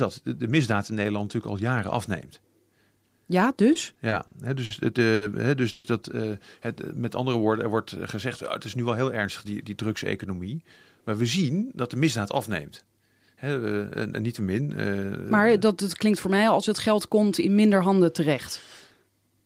dat de misdaad in Nederland natuurlijk al jaren afneemt. Ja, dus? Ja, dus, eh, dus dat, eh, het, met andere woorden, er wordt gezegd, oh, het is nu wel heel ernstig, die, die drugseconomie. Maar we zien dat de misdaad afneemt. en, niet te min. maar dat, dat klinkt voor mij als het geld komt in minder handen terecht.